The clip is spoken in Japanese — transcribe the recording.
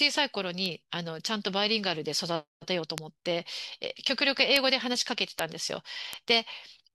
小さい頃に、あの、ちゃんとバイリンガルで育てようと思って、え、極力英語で話しかけてたんですよ。で、